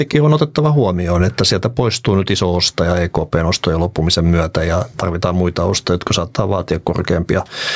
kuitenkin on otettava huomioon, että sieltä poistuu nyt iso ostaja EKPn ostojen loppumisen myötä ja tarvitaan muita ostoja, jotka saattaa vaatia korkeampia